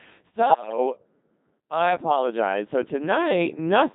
So I apologize. So tonight, nothing